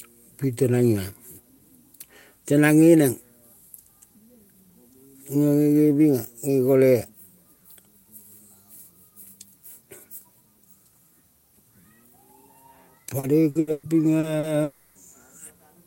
ping tenang ima. Tenang nge neng nge nge nepinga nge kolea, panoi keniong pinge